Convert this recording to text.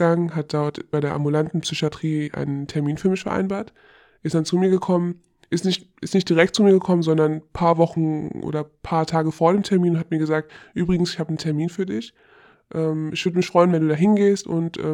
gegangen, hat dort bei der ambulanten Psychiatrie einen Termin für mich vereinbart, ist dann zu mir gekommen, ist nicht, ist nicht direkt zu mir gekommen, sondern ein paar Wochen oder paar Tage vor dem Termin hat mir gesagt, übrigens, ich habe einen Termin für dich. Ähm, ich würde mich freuen, wenn du da hingehst. Und